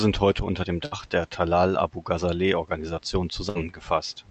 sind heute unter dem Dach der Talal-Abu-Ghazaleh-Organisation zusammengefasst.